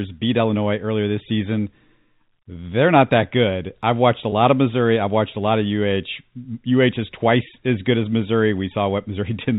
beat Illinois earlier this season. They're not that good. I've watched a lot of Missouri. I've watched a lot of UH. UH is twice as good as Missouri. We saw what Missouri did in